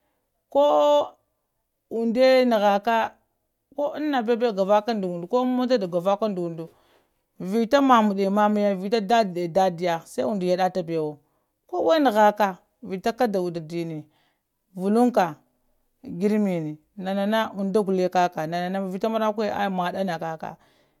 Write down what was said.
koh unɗda nahaka koh anɗage naho ka unɗu koh an mota ɗagavaka nda unɗu vita mamaɗe mamiya vita dade dadaiya basan unɗa yaddatabewo kowa nahgka vita unɗa kaɗɗade vuka nka girimini nana unɗa gullehe kaka vita marayuya nana ma maddana kaka